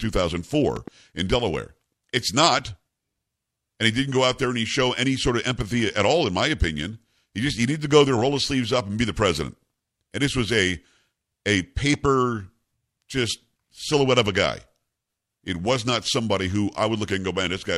2004 in Delaware. It's not. And he didn't go out there and he show any sort of empathy at all, in my opinion. He just he needed to go there, roll his sleeves up, and be the president. And this was a a paper just silhouette of a guy. It was not somebody who I would look at and go, man, this guy's